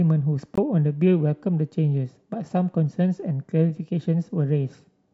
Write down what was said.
Parliament who spoke on the bill welcome the changes but some concerns and clarifications were raise